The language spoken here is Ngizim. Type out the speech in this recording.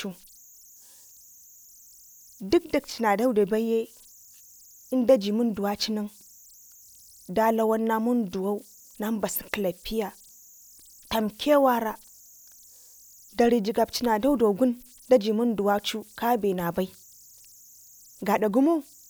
cu dikda cina dagda baiye in daji munduwaci nen dalawanna munduwau nam base klaffiya tamke wara dari jigab cina dagdo gun daji munduwacun kaƙe nabai gada gumo